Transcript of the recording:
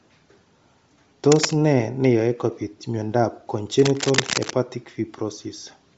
Tos ne neyoe kobit miondop Congenital hepatic fibrosis